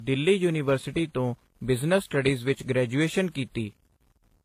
Delhi university ਤੋਂ business studies ਵਿੱਚ graduation ਕੀਤੀ।